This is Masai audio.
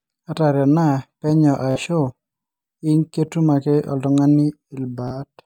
ata tenaa penyo ashu lng ketum ake oltungani ilbaat